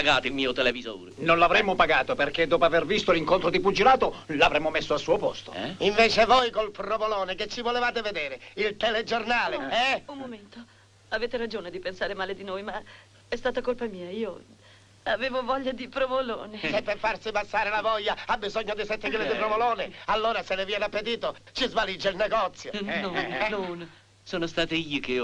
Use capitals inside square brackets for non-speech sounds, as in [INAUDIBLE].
pagato il mio televisore. Non l'avremmo pagato perché dopo aver visto l'incontro di pugilato l'avremmo messo al suo posto. Eh? Invece voi col provolone che ci volevate vedere? Il telegiornale, no. eh? Un momento. Avete ragione di pensare male di noi, ma è stata colpa mia. Io Avevo voglia di provolone. [LAUGHS] Se per farsi passare la voglia ha bisogno di 7 kg di eh. provolone, allora se ne viene appetito, ci svaligia il negozio. Eh, eh, eh, no, eh, non. Sono stato io che ho